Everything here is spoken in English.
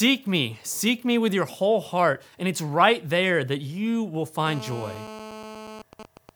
Seek me, seek me with your whole heart. And it's right there that you will find joy.